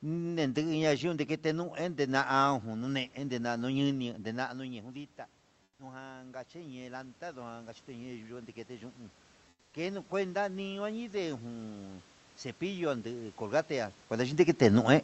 uun enteyina ndanue ndenena'a jun nde nena'a nayununi ndeyena nuni ejan ndita nunanchache nditenra, ndaka chine'e ndikera yu'un eno nguenta ñii añinde ujun cepillo de colgate ha nguakachite ndikenué.